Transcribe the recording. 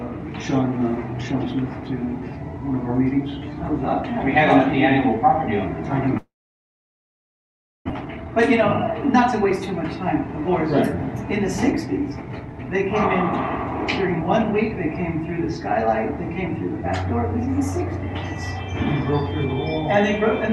Sean uh, Sean Smith to one of our meetings? We have him at the annual property owner. But you know, not to waste too much time the Lord. Right. In the 60s, they came in during one week, they came through the skylight, they came through the back door. This is the 60s. They broke through the wall. And they broke and